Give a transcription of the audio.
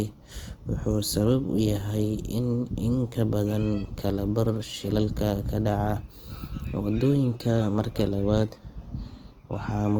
waxu sawab u yahay in kabathan kalabar shelalaka kadacah, wadoyinka marka lawat waxa